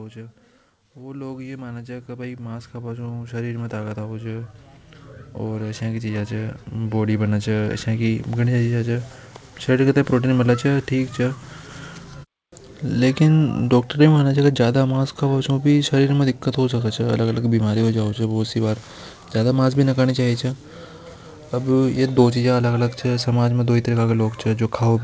उनके। हिसाब से मांस खाने ताकत आवे च ओर आशय की चीजा से। बॉडी बने च लेकिन डॉक्टर भी ये माने च की ज्यादा मांस खाना से बीमारी हो जावे च अब ये दो तरीका के लोग च जो खावे